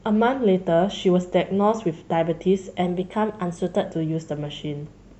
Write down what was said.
a month later she was diagnosed with diabetes and become unsuited to use the machine